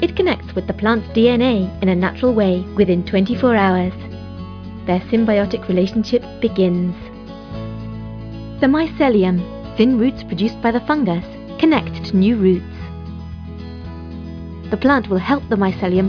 it connects with the plant's DNA in a natural way within 24 hours. Their symbiotic relationship begins. The mycelium, thin roots produced by the fungus, connect to new roots. The plant will help the mycelium